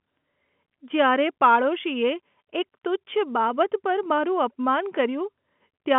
જ્યારે પાડોશીએ એક તુચ્છ બાબત પર મારું અપમાન કર્યું,